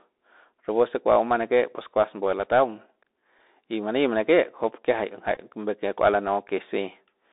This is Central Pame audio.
rapu se kua bumang nake pus kuas mbu lataung y mani manake kujupu ki'iajai ngajai mbu kua lanu ke si